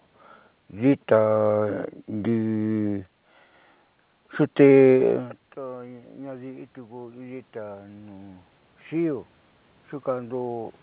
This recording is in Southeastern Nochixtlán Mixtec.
dita ndi'i xuuté ta ñaadi'i tiuku in dita nuu xío xuukaajndo